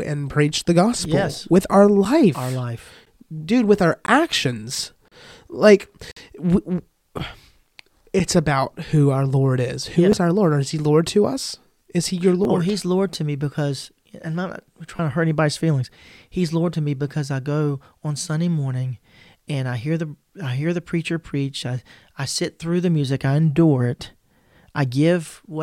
and preach the gospel yes. with our life. Our life dude, with our actions, like, w- w- it's about who our Lord is. Who yeah. is our Lord? Is he Lord to us? Is he your oh, Lord? Well, he's Lord to me because, and I'm not trying to hurt anybody's feelings. He's Lord to me because I go on Sunday morning and I hear the I hear the preacher preach. I, I sit through the music. I endure it. I give what